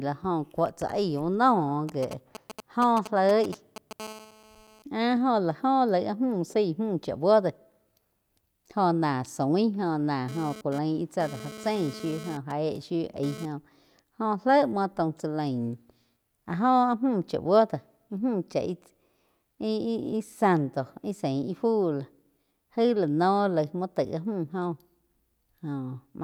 lo óh cúo tsá aig úh noh gíe jóh loig áh óh lá gó laig áh múh zaí múh chá búo do jóh ná soin óh náj joh kú lain íh tsá do já chein shiu jóa áh éh shiu aíh joh, óh léh múo taum chá lai áh joh áh múh chá búo do múh chá ih, ih-ih santo íh zaí ih fu lo gaí la no laig múo taig áh múh óh, oh